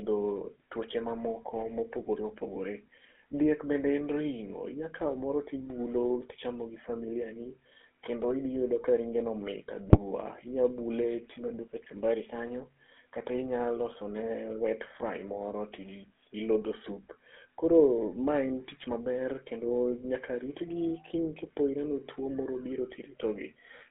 thiedho twoche mamoko mopogore opoogore, diek bende en ring'o, inyakawo moro to ibulo to ichamo gi familia ni kendo idhiyudo ka ringeno mit aduwa, inyabule to imedo kachumbari kanyo kata inyalosone wet fry moro to ilodho sup koro mae en tich maber kendo nyaka ritgi kopore ni twoo moro obiro to iritogi